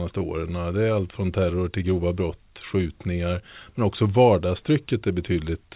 åren. Det är allt från terror till grova brott, skjutningar, men också vardagstrycket är betydligt